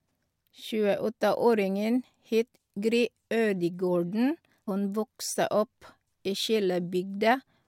28-åringen het Gry Ødegaarden hun vokste opp i Kilebygda